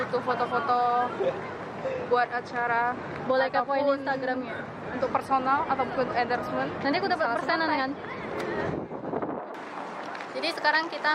butuh foto-foto buat acara boleh ke poin Instagramnya untuk personal atau buat endorsement nanti aku dapat persenan kan jadi sekarang kita